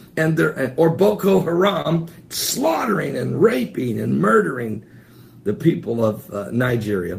and their or Boko Haram slaughtering and raping and murdering the people of uh, Nigeria.